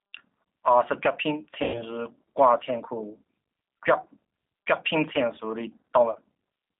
二色桌片参为瓜参科桌片参属的动物。